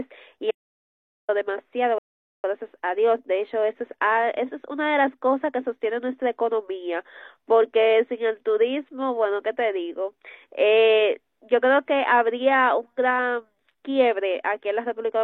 y demasiado, gracias a Dios. De hecho, eso es, a- eso es una de las cosas que sostiene nuestra economía, porque sin el turismo, bueno, ¿qué te digo? Eh, yo creo que habría un gran quiebre aquí en la República